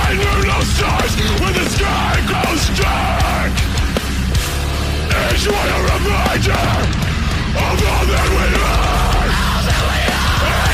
I knew no stars when the sky grows dark Each one a reminder